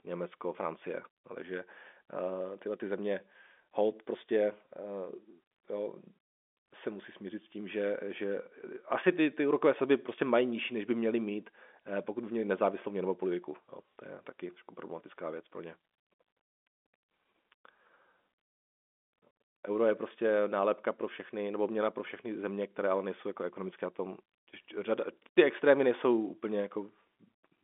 Německo, Francie. No, takže eh, tyhle ty země hold prostě eh, jo, se musí smířit s tím, že, že asi ty, ty úrokové sazby prostě mají nižší, než by měly mít, pokud by měly nezávislou měnovou politiku. Jo, to je taky trošku problematická věc pro ně. Euro je prostě nálepka pro všechny, nebo měna pro všechny země, které ale nejsou jako ekonomicky na tom. Řada, ty extrémy nejsou úplně jako